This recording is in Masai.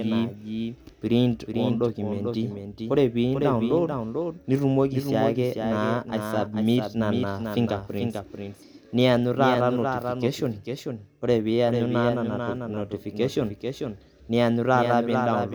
naaji print o ndocumenti. Ore piindownload nitumoki sii ake naa aisubmiit nena fingerprints niyanyu taata notification, ore piiyangu naa nana notification niyanyu taata pee